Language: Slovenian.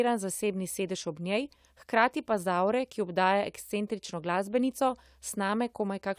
zasebni sedež ob njej, hkrati pa z aure, ki obdaja ekscentrično glasbenico, sname komaj